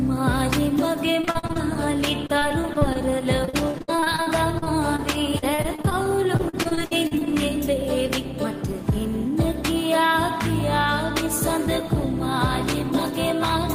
කුමාරේ මගේ මනාලී තරු වරල වූ